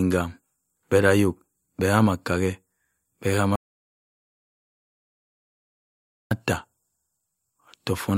Kam but ayok. beh kama akka. beh kama atta. ottok